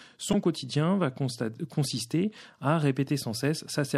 son quotidien va consister à répéter sans cesse ça c'est